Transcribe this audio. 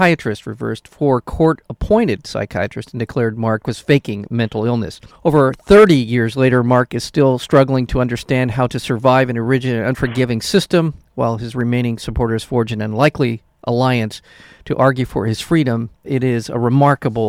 psychiatrist reversed four court appointed psychiatrists and declared Mark was faking mental illness. Over 30 years later, Mark is still struggling to understand how to survive in a rigid and unforgiving system while his remaining supporters forge an unlikely alliance to argue for his freedom. It is a remarkable